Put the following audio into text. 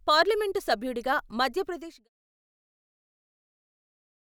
Parliament సభ్యుడిగా Madhya Pradesh governor గా పనిచేశారు.